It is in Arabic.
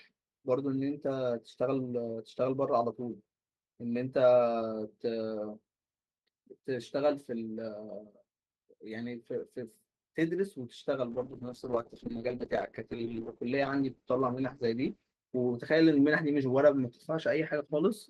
برضو إن أنت تشتغل تشتغل بره على طول إن أنت ت- تشتغل في ال يعني في, في تدرس وتشتغل برضو في نفس الوقت في المجال بتاعك كانت الكلية عندي بتطلع منح زي دي وتخيل إن المنح دي مش ورق ما بتدفعش أي حاجة خالص